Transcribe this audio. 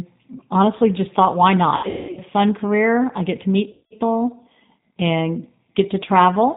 honestly just thought why not it'll be a fun career i get to meet people and get to travel,